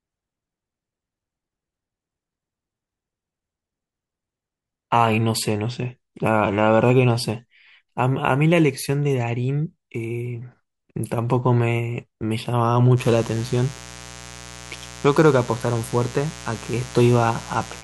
Ay, no sé, no sé. La, la verdad que no sé. A, a mí la lección de Darín eh, tampoco me, me llamaba mucho la atención. Yo creo que apostaron fuerte a que esto iba a pegar